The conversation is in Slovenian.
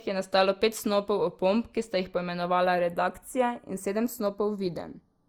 je nastalo pet snopov opomb, ki sta jih poimenovala Redakcija, in sedem snopov Videnj.